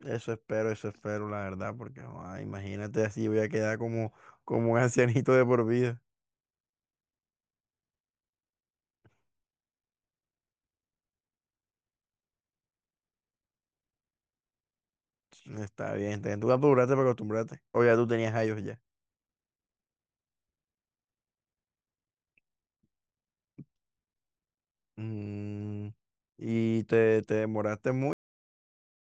Eso espero, eso espero, la verdad, porque joda, imagínate así voy a quedar como, como un ancianito de por vida. Está bien, está bien. Tú apuraste para acostumbrarte. O ya tú tenías a ellos ya. Mm, ¿y te, te demoraste mucho